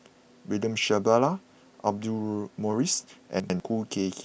William Shellabear Audra Morrice and Khoo Kay